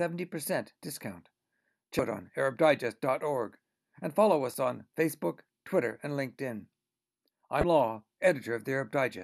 70% discount. out on ArabDigest.org and follow us on Facebook, Twitter, and LinkedIn. I'm Law, editor of the Arab Digest,